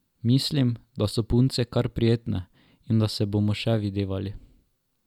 Mislim, da so punce kar prijetne in da se bomo še videvali.